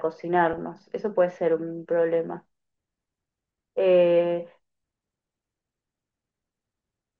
cocinarnos. Eso puede ser un problema. Eh,